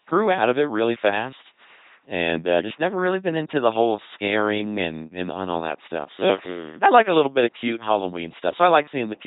grew out of it really fast and uh, just never really been into the whole scaring and and on all that stuff. So Mm-mm. I like a little bit of cute Halloween stuff. So I like seeing the